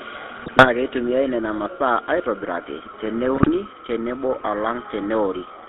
Naa keitumiya Nena masaa aaitobiraki teneuni tenebo alang teneori.